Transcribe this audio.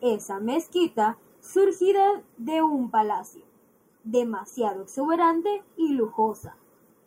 esa mezquita, surgida de un palacio, demasiado exuberante y lujosa.